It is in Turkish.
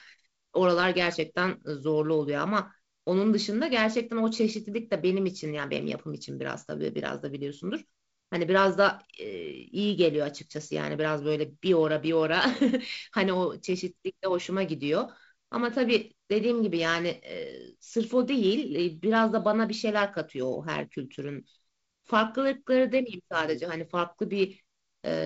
Oralar gerçekten zorlu oluyor ama onun dışında gerçekten o çeşitlilik de benim için yani benim yapım için biraz tabii biraz da biliyorsundur. Hani biraz da e, iyi geliyor açıkçası yani biraz böyle bir ora bir ora hani o çeşitlilik de hoşuma gidiyor. Ama tabii dediğim gibi yani e, sırf o değil e, biraz da bana bir şeyler katıyor o her kültürün farklılıkları demeyeyim sadece hani farklı bir e,